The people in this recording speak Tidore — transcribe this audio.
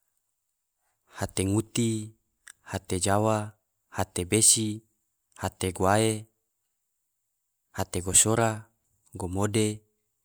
hate nguti, hate jawa, hate besi, hate guwae, hate gosora, gomode,